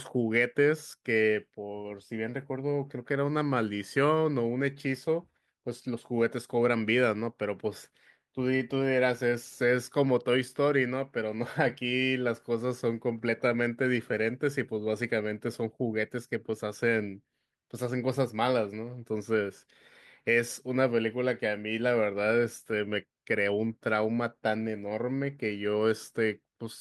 juguetes que por, si bien recuerdo, creo que era una maldición o un hechizo, pues los juguetes cobran vida, ¿no? Pero pues Tú, di- tú dirás, es, es como Toy Story, ¿no? Pero no, aquí las cosas son completamente diferentes y pues básicamente son juguetes que pues hacen, pues hacen cosas malas, ¿no? Entonces, es una película que a mí la verdad, este, me creó un trauma tan enorme que yo, este,